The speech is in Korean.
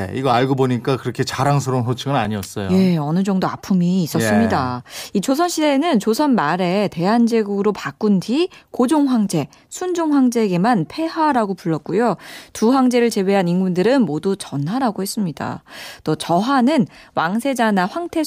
이거 알고 보니까 그렇게 자랑스러운 호칭은 아니었어요. 예, 어느 정도 아픔이 있었습니다. 예. 이 조선 시대에는 조선 말에 대한제국으로 바꾼 뒤 고종 황제, 순종 황제에게만 폐하라고 불렀고요. 두 황제를 제외한 인군들은 모두 전하라고 했습니다. 또 저하는 왕세자나 황태손을